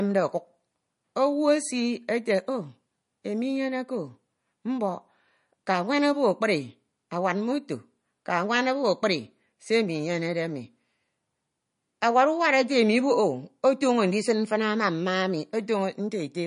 eyemde ọkuk owu esii ete o imo inyeneke o, mbok ka wana bo akpri se imo inyenede emi, owad uwad ete imo iboho o ofoño ndisin mfina ma mma emi, nte ete